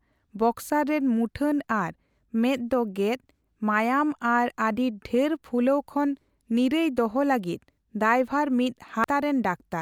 ᱵᱚᱠᱥᱟᱨ ᱨᱮᱱ ᱢᱩᱴᱷᱟᱹᱱ ᱟᱨ ᱢᱮᱫ ᱫᱚ ᱜᱮᱫ, ᱢᱟᱭᱟᱢ ᱟᱨ ᱟᱹᱰᱤ ᱰᱷᱮᱨ ᱯᱷᱩᱞᱟᱹᱣ ᱠᱷᱚᱱ ᱱᱤᱨᱟᱹᱭ ᱫᱚᱦᱚ ᱞᱟᱹᱜᱤᱫ ᱫᱟᱭᱵᱷᱟᱨ ᱢᱤᱫ ᱦᱟᱨᱛᱟ ᱨᱮᱱ ᱰᱟᱠᱛᱟᱨ